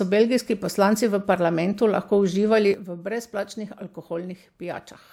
so belgijski poslanci v parlamentu lahko uživali v brezplačnih alkoholnih pijačah.